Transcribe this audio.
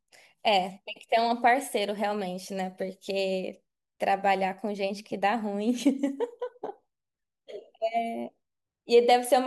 É, tem que ter um parceiro realmente, né? Porque trabalhar com gente que dá ruim. É, E deve ser uma